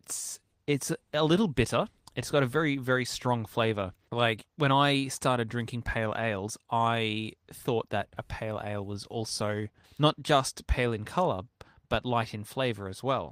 It's it's a little bitter. It's got a very, very strong flavour. Like when I started drinking pale ales, I thought that a pale ale was also not just pale in colour, but light in flavour as well.